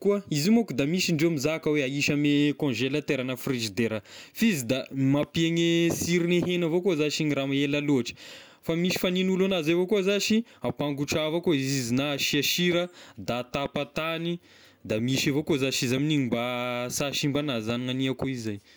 kokoa, izy io manko da misy indreo mizaka hoe ahisy ame congelateur na frizidera f'izy da mampihegna e siron'ny hena avao koa zashy igny raha ela loatra, fa misy fanin'olo anazy avao koa zashy ampangotra avao koa izy na asia sira da atapy atagny, misy avao koa zashy izy amin'igny mba sy ahasimba anazy zagny nagnihako izay.